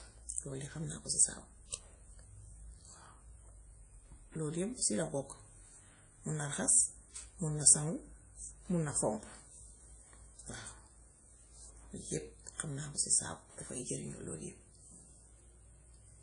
Yooyu de xam naa ko si saabu waaw. Loolu yépp si la bokk. Mun na raxas, mun na sangu, mun na fomp waaw. Yii yépp xam naa ko si saabu. Daay jariñ loolu yépp,